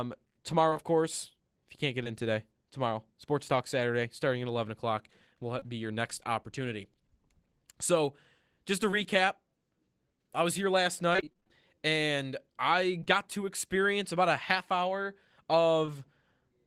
tomorrow, of course, if you can't get in today, tomorrow, Sports Talk Saturday, starting at 11 o'clock, will be your next opportunity. So, just to recap, I was here last night and I got to experience about a half hour of